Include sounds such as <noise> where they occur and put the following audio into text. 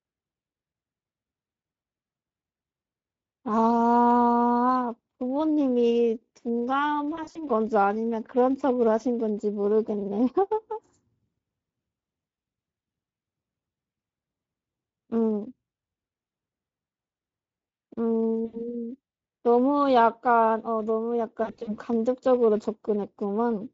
아, 부모님이 둔감하신 건지 아니면 그런 척을 하신 건지 모르겠네. <laughs> 음, 음, 너무 약간, 어, 너무 약간 좀 간접적으로 접근했구만.